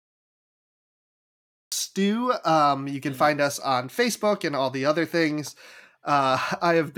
perpstew. Um, you can mm-hmm. find us on Facebook and all the other things. Uh, I have